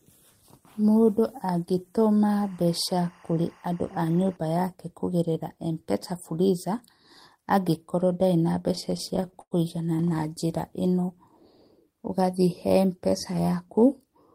Mũndũ angĩtũma mbeca kũrĩ andũ wa nyũmba yake kũgerera M-PESA Fuliza, angĩkorwo ndarĩ na mbeca cia kũigana na njĩra ĩno, ũgathiĩ he M-PESA yaku,